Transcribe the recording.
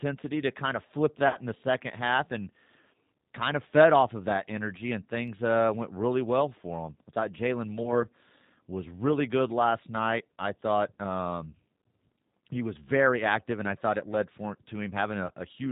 intensity to kind of flip that in the second half and kind of fed off of that energy and things uh, went really well for them. I thought Jalen Moore was really good last night. I thought um, he was very active and I thought it led for, to him having a, a huge